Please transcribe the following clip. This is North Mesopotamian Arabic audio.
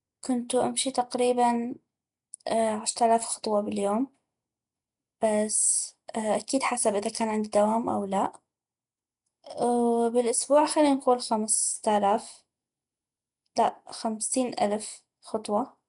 كنتو امشي تقريباً عشتالاف خطوة باليوم بس اكيد حسب اذا كان عندي دوام او لا والاسبوع خلي نقول خمستالاف لا خمسين الف خطوة